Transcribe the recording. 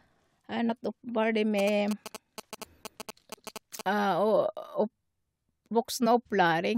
Er nettopp ferdig med å opp voksenopplæring.